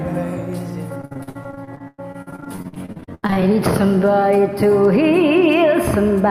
you. I need somebody to heal, somebody